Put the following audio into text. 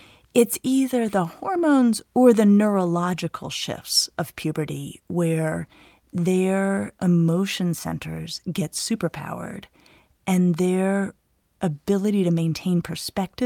it's either the hormones or the neurological shifts of puberty where their emotion centers get superpowered and their ability to maintain perspective